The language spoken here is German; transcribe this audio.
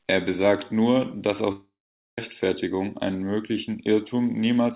Er besagt nur, dass auch Rechtfertigung einen möglichen Irrtum niemals